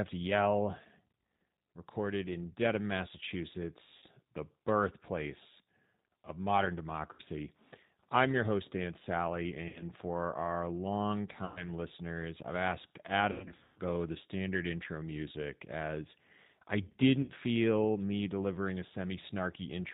Have to Yell, recorded in Dedham, Massachusetts, the birthplace of modern democracy. I'm your host, Dan Sally, and for our long-time listeners, I've asked Adam to forego the standard intro music as I didn't feel me delivering a semi snarky